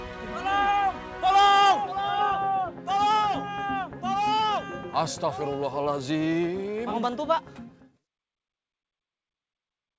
tolong tolong tolong tolong tolong astagfirullahalazim mau bantu pak Mbak Santi ayo mas bantu mas bantu